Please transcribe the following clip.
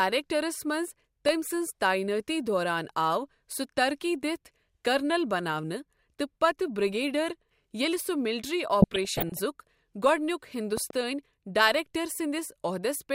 directors منٛز تٔمۍ سٕنٛزِتاینٲتی دوران آو سُہ ترقی دِتھ کرنل بناونہٕ تہٕ پتہٕ بِرٛگیڈیر ییٚلہِ سُہ مِلٹرٛی آپریشنزُک گۄڈنیُک ہِنٛدُستٲنۍ ڈایریکٹَر سندِس عۄہدَس